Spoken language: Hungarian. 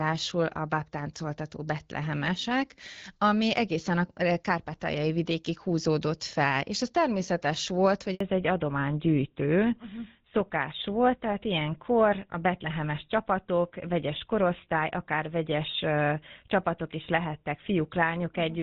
a báptáncoltató betlehemesek, ami egészen a kárpátaljai vidékig húzódott fel. És ez természetes volt, hogy ez egy adománygyűjtő uh-huh. szokás volt, tehát ilyenkor a betlehemes csapatok, vegyes korosztály, osztály, akár vegyes ö, csapatok is lehettek, fiúk, lányok együtt,